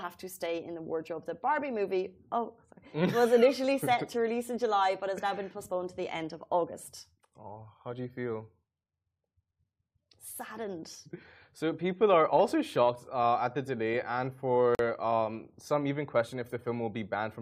have to stay in the wardrobe. The Barbie movie. Oh, sorry, was initially set to release in July, but has now been postponed to the end of August. Oh, how do you feel? saddened. So people are also shocked uh, at the delay, and for um, some even question if the film will be banned from